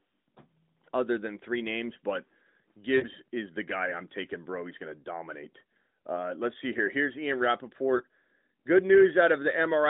other than three names, but Gibbs is the guy I'm taking, bro. He's going to dominate. Uh, let's see here. Here's Ian Rapoport Good news out of the MRI.